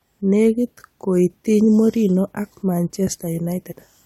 Negiit koiitiny Mourinho ak Manchester United.